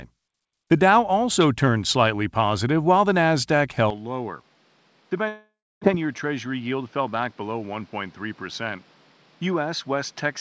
The Dow also turned slightly positive while the Nasdaq held lower. The 10-year Treasury yield fell back below 1.3%. US West Texas